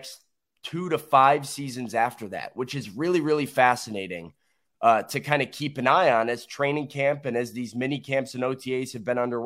two to five seasons after that, which is really, really fascinating uh, to kind of keep an eye on as training camp and as these mini camps and OTAs have been underway.